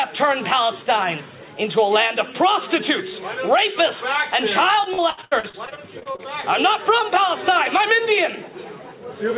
have turned Palestine into a land of prostitutes, rapists, and child molesters. I'm not from Palestine, I'm Indian. Do you have